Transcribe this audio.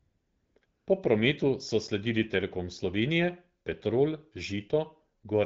Po prometu so sledili Telekom Slovenije, Petrol, Žito,